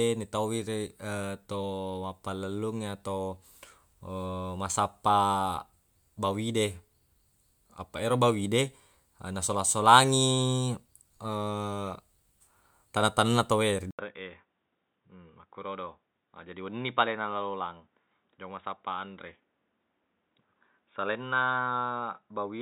de mitaui ri tau mappallellungnge aatu massappa bawi de apaq ero bawi de nasola-soalngi tane-tanenna tawwe ri dareq e makkurodo jadi wennipa alena nalolang jokka massappa anre selainna bawie